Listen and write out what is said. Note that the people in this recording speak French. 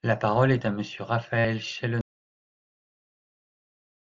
La parole est à Monsieur Raphaël Schellenberger,